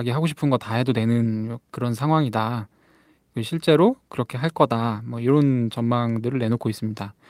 하고 싶은 거 다 해도 되는 그런 상황이다. 실제로 그렇게 할 거다. 뭐 이런 전망들을 내놓고 있습니다.